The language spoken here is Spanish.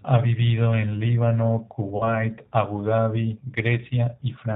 Ha vivido en Líbano, Kuwait, Abu Dhabi, Grecia y